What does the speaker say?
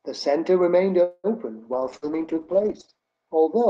The center remained open while filming took place, although